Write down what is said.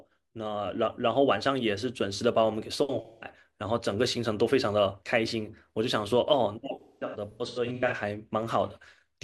那然然后晚上也是准时的把我们给送来。然后整个行程都非常的开心。我就想说，哦，那巴厘岛的包车应该还蛮好的。第